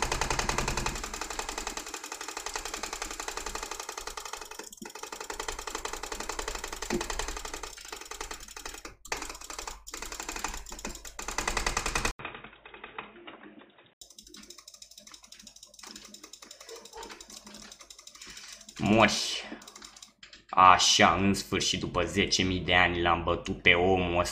Mori! Așa, în sfârșit, după 10.000 de ani l-am bătut pe omul ăsta,